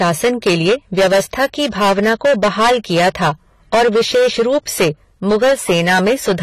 प्रशासन के लिए व्यवस्था की भावना को बहाल किया था और विशेष रूप से मुगल सेना में सुधार